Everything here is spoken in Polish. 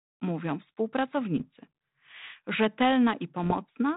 mówią współpracownicy. Rzetelna i pomocna,